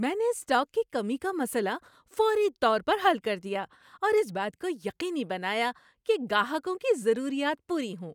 میں نے اسٹاک کی کمی کا مسئلہ فوری طور پر حل کر دیا اور اس بات کو یقینی بنایا کہ گاہکوں کی ضروریات پوری ہوں۔